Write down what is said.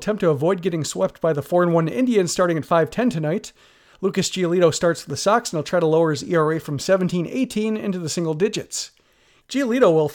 attempt to avoid getting swept by the 4 and 1 Indians starting at 5:10 tonight, Lucas Giolito starts for the Sox and he'll try to lower his ERA from 17 18 into the single digits. Giolito will